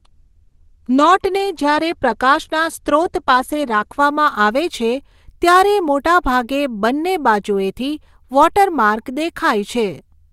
નોટને જ્યારે પ્રકાશના સ્રોત પાસે રાખવામાં આવે છે ત્યારે મોટેભાગે બંને બાજુએથી વૉટરમાર્ક દેખાય છે.